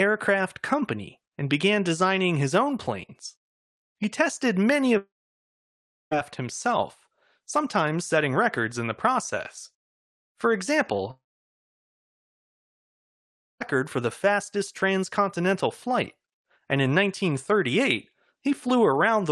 Aircraft Company and began designing his own planes. He tested many of aircraft himself, sometimes setting records in the process. For example, record for the fastest transcontinental flight, and in 1938, he flew around the